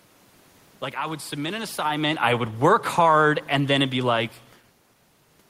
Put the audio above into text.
Like I would submit an assignment, I would work hard, and then it'd be like,